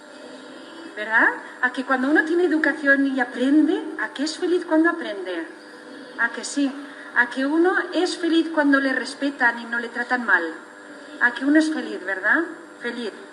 ¿Verdad? ¿A que cuando uno tiene educación y aprende? ¿A qué es feliz cuando aprende? ¿A que sí? a que uno es feliz cuando le respetan y no le tratan mal, a que uno es feliz, ¿verdad? Feliz.